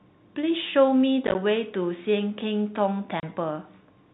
please show me the way to Sian Keng Tong Temple